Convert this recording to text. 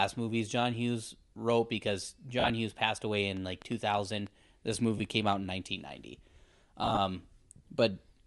movies John Hughes wrote because John Hughes passed away in like 2000. This movie came out in 1990. Um, but